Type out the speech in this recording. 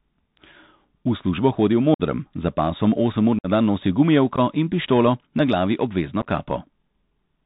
V službo hodi v modrem, za pasom osem ur dan nosi gumijevko in pištolo, na glavi obvezno kapo.